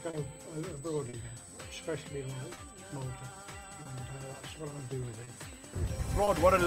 go abroad again, especially in Malta, and uh, that's what I'm going to do with it. Rod, what a